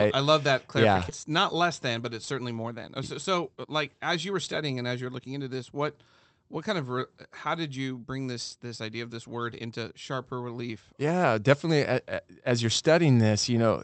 I, I love that clarification. it's not less than, but it's certainly more than. Uh, so, so, uh, like as you were studying and as you're looking into this, what what kind of re- how did you bring this this idea of this word into sharper relief yeah definitely as you're studying this you know